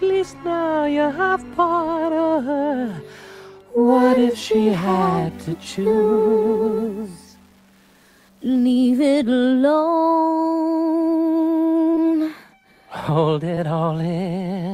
least now you have part of her. What if she had to choose? Leave it alone. Hold it all